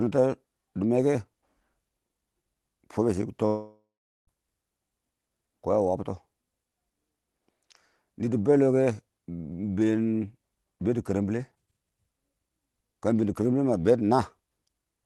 shɔttɔ yarshi kɛ fʊbɛ shɪ tɛ kə wɛ ya wa bʊttɔ nidi be lɔ kɛ ingbeen bedi karal bɛlɛ, kamɪ been dɪ karal bɛlɛ kʊ ma bɛ dɪ naa